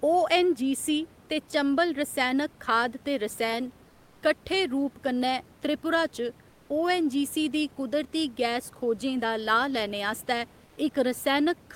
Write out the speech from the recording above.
ONGC. ते चंबल रसैनक खाद ते रसैन कट्ठे रूप कन्नै त्रिपुरा च ओ.ऐन्न.जी.सी.. दी कुदरती गैस खोजें दा लाह् लैने आस्तै इक रसैनक